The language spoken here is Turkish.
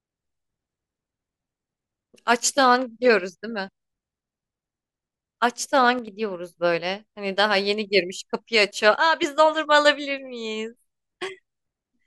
açtığı an gidiyoruz değil mi? Açtığı an gidiyoruz böyle. Hani daha yeni girmiş kapıyı açıyor. Aa biz dondurma alabilir miyiz?